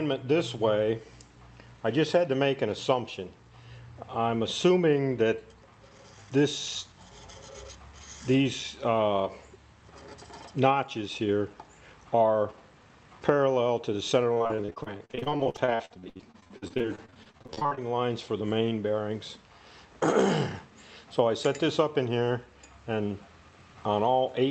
this way I just had to make an assumption I'm assuming that this these uh, notches here are parallel to the center line of the crank. They'd almost have to be because they're the parting lines for the main bearings. so I set this up in here and on all eight